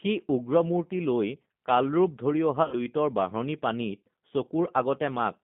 সি উগ্ৰমূৰ্ত্তি লৈ কালৰূপ ধৰি অহা লুইতৰ বাঢ়নী পানীত চকুৰ আগতে মাক